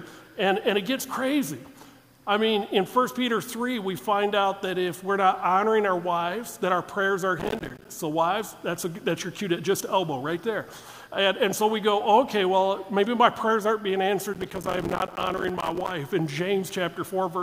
and, and it gets crazy. I mean, in 1 Peter 3, we find out that if we're not honoring our wives, that our prayers are hindered. So, wives, that's, a, that's your cue to just elbow right there. And, and so we go, okay, well, maybe my prayers aren't being answered because I am not honoring my wife. In James chapter 4, verse